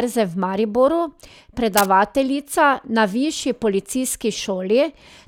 v Mariboru, predavateljica na Višji policijski šoli